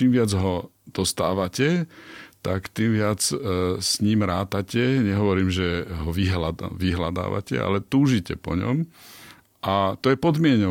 čím viac ho dostávate, tak tým viac e, s ním rátate. Nehovorím, že ho vyhľadávate, ale túžite po ňom. A to je podmienovanie.